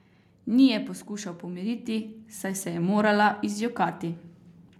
Ni je poskušal pomiriti, saj se je morala izjokati.